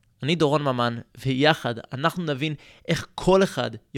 אני דורון ממן, ויחד אנחנו נבין איך כל אחד